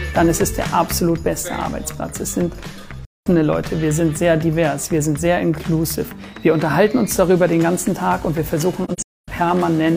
dann ist es der absolut beste Arbeitsplatz. Es sind offene Leute, wir sind sehr divers, wir sind sehr inclusive. Wir unterhalten uns darüber den ganzen Tag und wir versuchen uns da permanent